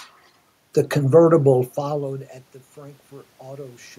The convertible followed at the Frankfurt Auto